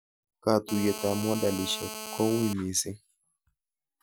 Katuyetab modelishek koui mising